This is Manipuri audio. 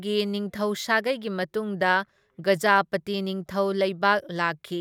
ꯅꯤꯡꯊꯧ ꯁꯥꯒꯩꯒꯤ ꯃꯇꯨꯡꯗ ꯒꯖꯥꯄꯇꯤ ꯅꯤꯡꯊꯧ ꯂꯩꯕꯥꯛ ꯂꯥꯛꯈꯤ꯫